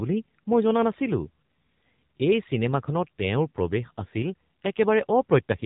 বুলি মই জনা নাছিলো। এই চিনেমাখনত তেওঁৰ প্ৰৱেশ আছিল একেবাৰে অপ্ৰত্যাশিত।